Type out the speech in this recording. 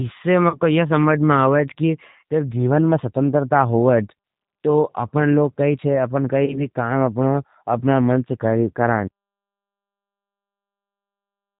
इससे में कईया समझ में आवाज की जब जीवन में स्वतंतरता होगाज। तो अपन लोग कही छे। अपन कही काम अपना मन से कराँज